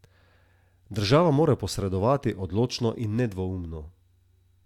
Država mora posredovati odločno in nedvoumno.